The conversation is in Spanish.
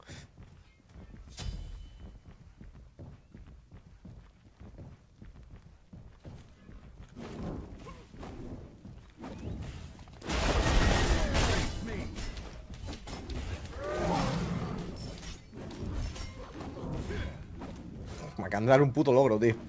Que un puto logro, tío.